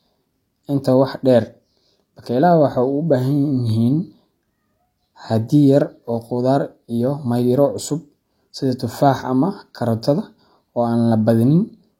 Intaa waxaa dheer, bakeylaha waxay u baahan yihiin xaddi yar oo khudaar iyo miro cusub, sida tufaax ama karootada, oo aan la badinin